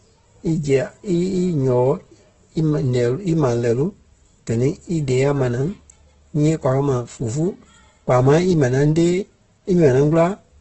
í zia í- í ɣɔɔ íma- lɛɛ loŋ- lɛɣɛ loŋ-- gɛ ni í dée a manaa nyii kwa kɛ̀ ma fufu kpaa máŋ í manaa tée í manaa kula